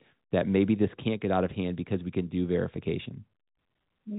that maybe this can't get out of hand because we can do verification?